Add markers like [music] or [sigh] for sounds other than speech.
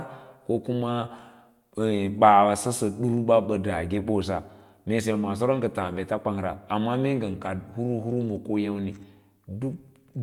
ko kuma [noise] baa səsə durba ba dage bosa mee sem maasora nga tas beta kwangra amma mee ngan kad hurhur ma koyamni duk